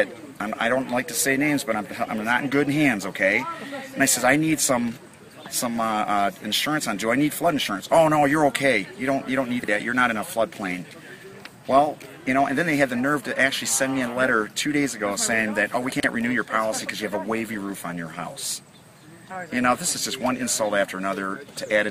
at I'm, I do not like to say names, but I'm, I'm not in good hands, okay? And I said, I need some some uh, uh, insurance on. Do I need flood insurance? Oh no, you're okay. You don't you don't need that. You're not in a floodplain. Well, you know, and then they had the nerve to actually send me a letter two days ago saying that, oh, we can't renew your policy because you have a wavy roof on your house. You know, this is just one insult after another to add it